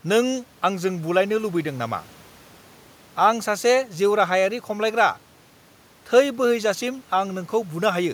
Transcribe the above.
नों आंजों बुलाइनो लुबैदों नामा? आं सासे जिउराहायारि खमलायग्रा! थै बोहैजासिम आं नोंखौ बुनो हायो।